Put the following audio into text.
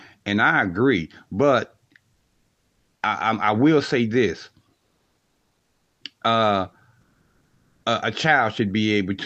and I agree, but I, I, will say this. Uh, a, a, child should be able